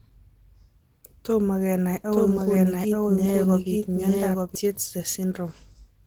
Tomo kenai akoi nguno kiit neyoe kobit miondop Tietze syndrome